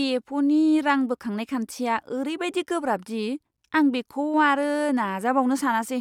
इ.पि.एफ.अ'.नि रां बोखांनाय खान्थिया ओरैबायदि गोब्राब दि आं बेखौ आरो नाजाबावनो सानासै।